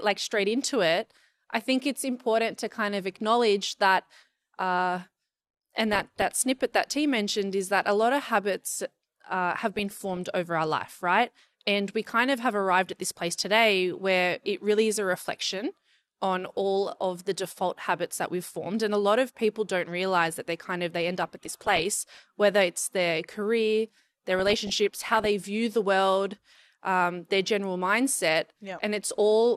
like straight into it i think it's important to kind of acknowledge that uh, and that that snippet that t mentioned is that a lot of habits uh, have been formed over our life right and we kind of have arrived at this place today where it really is a reflection on all of the default habits that we've formed and a lot of people don't realize that they kind of they end up at this place whether it's their career their relationships how they view the world um, their general mindset and it's all